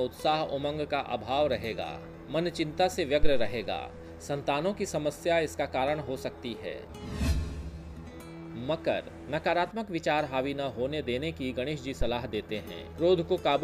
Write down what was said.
उत्साह उमंग का अभाव रहेगा मन चिंता से व्यग्र रहेगा संतानों की समस्या इसका कारण हो सकती है मकर नकारात्मक विचार हावी न होने देने की गणेश जी सलाह देते हैं क्रोध को काबू